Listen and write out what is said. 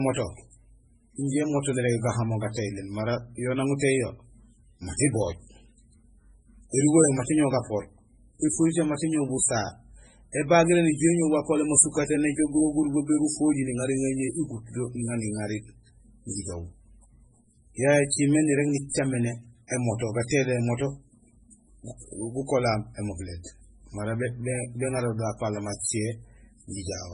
émoto; injé émoto nirégé gahamo gétéhiléén mara yo nang utééy yo; mat ibooj, urubahéén mat iñoow gapoor, éfojitéén mat iñoow busaha, ébagiréén nijuhé apaloom asukatéén néjoow wala bugo gurubo wal gufojiir, niŋariir éjé iguut do niŋa, niŋa jijoow. Yayé écimé nirég caméné émoto; gatéhiléén émoto gukolohaam émobilét mara béŋaroor do apaloom acé jijahoor.